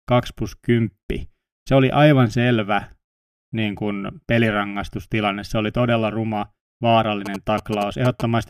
2 plus 10. Se oli aivan selvä niin kuin pelirangaistustilanne. Se oli todella ruma, vaarallinen taklaus. Ehdottomasti